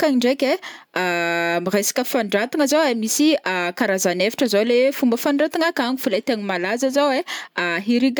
mônkony ndraiky ai, miresaka fanondratagna zao ai misy karazany efatra zao le fomba fanondragna akagny fa le tegna malaza zao ai, huruganà,